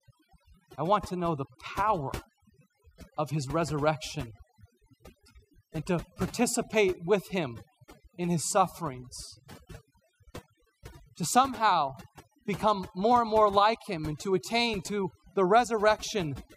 I want to know the power of his resurrection and to participate with him in his sufferings. To somehow become more and more like him and to attain to the resurrection